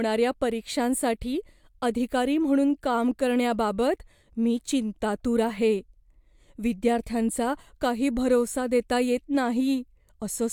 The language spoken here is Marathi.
होणाऱ्या परीक्षांसाठी अधिकारी म्हणून काम करण्याबाबत मी चिंतातूर आहे. विद्यार्थ्यांचा काही भरवसा देता येत नाही असं